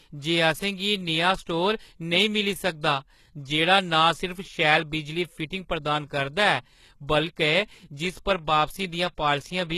जे असें गी नेहा स्टोर नेईं मिली सकदा जेह्ड़ा ना सिर्फ शैल बिजली फिटिंग प्रदान करदा ऐ बल्के जिस च बापसी दियां पालसियां